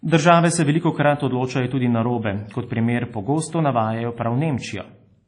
Države se velikokrat odločajo tudi narobe, kot primer pogosto navajajo prav Nemčijo.